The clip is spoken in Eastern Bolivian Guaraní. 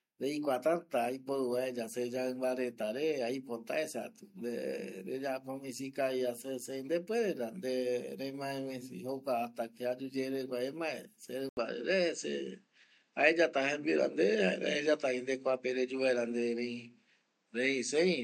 reikua tata aipou aeya se yaimba reta re, Aipotaesa tu nde reyapo misi ikavi va se sei depuere ra nde remae misi jokua hasta que ayuye regua emae serimba re se Aeyata jembiura nde jare aeyata vi nde kuape reyu vaera nde rei rei sei